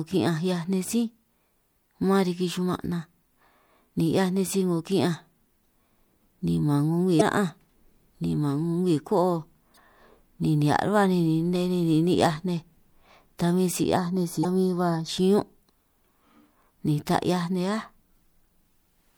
ki'ñanj 'hiaj nej sí man riki xuman' nan, ni 'hiaj nej sij 'ngo ki'ñanj ni man 'ngo ngwii ra'ánj ni man 'ngo ngwii ko'o ni nihia' ruhua nej ni nne nej ni ni'hiaj nej, ta bin si 'hiaj nej si bin ba xiñún' ni ta 'hiaj nej áj.